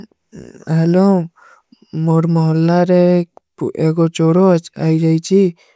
ହଲୋ, ମୌର ମହୁଲାରେ ଏକୋ ଚୋରୋ ଆଈ ଜାଈଚୀ,